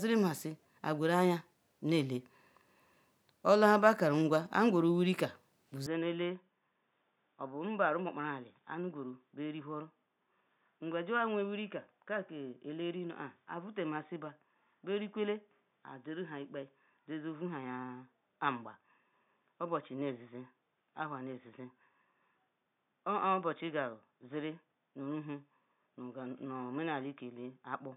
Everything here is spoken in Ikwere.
adazirimasi agweru anya anele baa, odila nha ba karu nkwa angweru wuri kan gwozin ele obu nmba Rumu-okparaeli anu gweru berihuru ngwa jiwa wee wurikam kake ele eri nu kpa ovutemasi baa berikwele ajirimako Ikpe zi ovuyahe ngbagba, awhua nezizi obuchi nezizi owo kpo obuchi karu ziri nuhu nu omenaeli ke ele